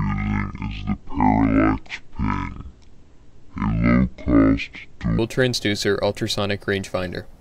using is the Parallax Ping, a low-cost dual transducer ultrasonic rangefinder.